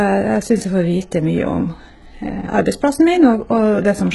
æ jeg syns jeg får vite mye om arbeidsplassen min og og det som